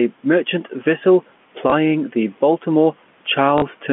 a merchant vessel plying the Baltimore - Charleston